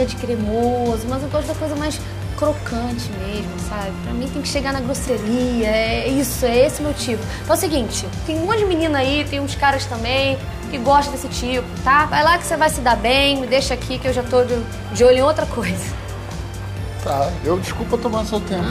de cremoso, mas eu gosto da coisa mais crocante mesmo, sabe? Pra mim tem que chegar na grosseria, é, é isso, é esse meu tipo. Então é o seguinte, tem um monte de menina aí, tem uns caras também que gostam desse tipo, tá? Vai lá que você vai se dar bem, me deixa aqui que eu já tô de, de olho em outra coisa. Tá, eu desculpa tomar seu tempo, Não,